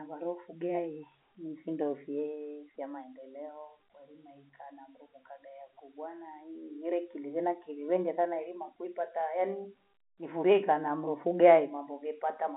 nabaro nfugayi, nifunge fyee fya maendeleo kweili maika namlukukaga ya kujanani, nile kilibena kiliwende kama hii mafwitataa yaani nifurika na mlufugayi na mboge tata